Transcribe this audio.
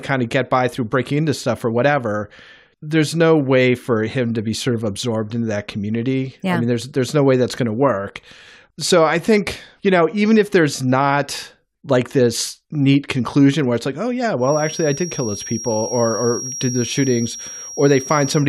kind of get by through breaking into stuff or whatever, there's no way for him to be sort of absorbed into that community. Yeah. I mean, there's there's no way that's going to work. So I think, you know, even if there's not like this neat conclusion where it's like, oh yeah, well actually I did kill those people or or did the shootings, or they find somebody